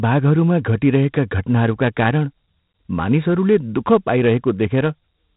भागहरूमा घटिरहेका घटनाहरूका कारण मानिसहरूले दुःख पाइरहेको देखेकर